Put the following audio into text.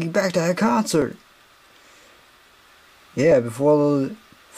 get back to that concert. Yeah, before the...